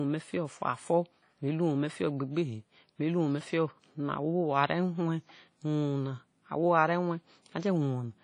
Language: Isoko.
uwou ine̠ fiho̠ fuafo, me re ru uwou me̠ fiho̠ gbegbe he me re ru uwou me re ru uwou me̠ fiho̠ gbegbe he me re ru uwoo mere ru uwou me̠e̠e̠e̠e̠e̠e̠e̠fi ho̠ no̠ ahwo a te̠ we̠ rie̠, a ye we̠ uwa na